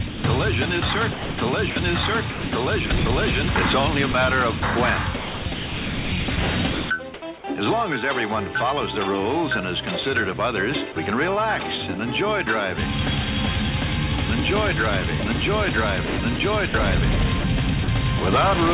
Collision is certain. Collision is certain. Collision, collision. It's only a matter of when. As long as everyone follows the rules and is considerate of others, we can relax and enjoy driving. Enjoy driving, enjoy driving, enjoy driving. Without